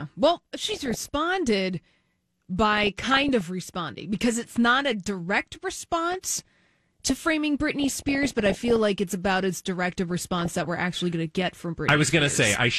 Well, she's responded by kind of responding because it's not a direct response to framing Britney Spears, but I feel like it's about as direct a response that we're actually going to get from Britney. I was going to say I